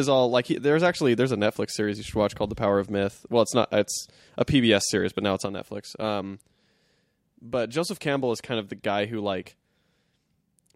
is all like he, there's actually there's a Netflix series you should watch called The Power of Myth. Well, it's not it's a PBS series, but now it's on Netflix. Um, but Joseph Campbell is kind of the guy who like